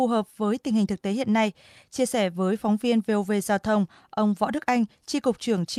hợp với tình hình thực tế hiện nay. Chia sẻ với phóng viên VOV Giao thông, ông Võ Đức Anh, Tri Cục trưởng Tri